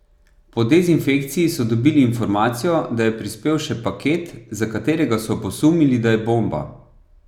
Po dezinfekciji so dobili informacijo, da je prispel še paket, za katerega so posumili, da je bomba.